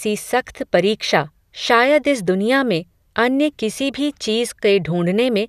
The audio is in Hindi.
सख्त परीक्षा, शायद इस दुनिया में, अन्य किसी भी चीज़ क़े ढूंढने में,